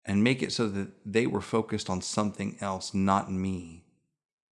and make it so that they were focused on something else, not me?